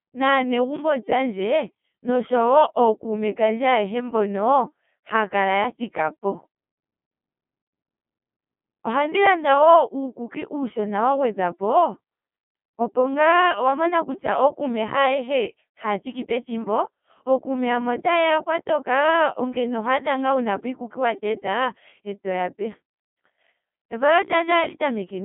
naanegumbo lyandje oshowo ookume kandje ayehe mbono haya kala ya thikapo. Ohandi landa wo uukuki uushona wa gwedhwa po opo ngaa. owa mona kutya okuume haayehe haya thiki pethimbo. ookuume yamwe otayeya kwa toka. onkene oho adha ngaa wunapo iikuki wa teta eto ya pe. Evalo lyandje ohali tameke